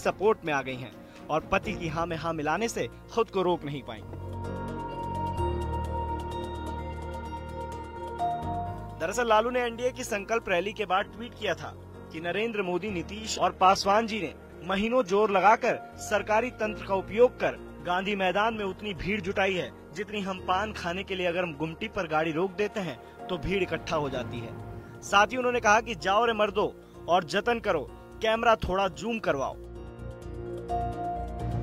support में आ गई हैं और पति की हाँ में हाँ मिलाने से खुद को रोक नहीं पाई दरअसल लालू ने एनडीए की संकल्प रैली के बाद ट्वीट किया था कि नरेंद्र मोदी नीतीश और पासवान जी ने महीनों जोर लगाकर सरकारी तंत्र का उपयोग कर गांधी मैदान में उतनी भीड़ जुटाई है जितनी हम पान खाने के लिए अगर गुमटी पर गाड़ी रोक देते हैं तो भीड़ इकट्ठा हो जाती है साथ ही उन्होंने कहा कि जाओ रे मर्दो और जतन करो कैमरा थोड़ा जूम करवाओ